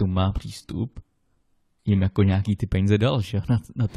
tomu má přístup, jim jako nějaký ty peníze dal, že na, na ten